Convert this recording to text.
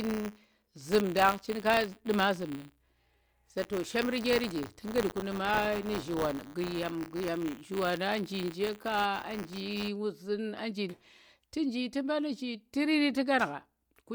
pityin zu̱mda cinka du̱ma zhumdan. Zato shem rege rege tu̱u̱ kutku nu̱ ma nu gzhiwan ghuyam ghuyam ghuyam gzhiwaƙa nji njeka a nji wuzin tu̱ nji tu̱ tu nji mban ti zhig tiriri tu̱ kungzha